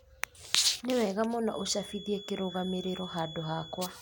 Nĩ wega mũno úcabithie kĩrũgamĩrĩro handũ hakwa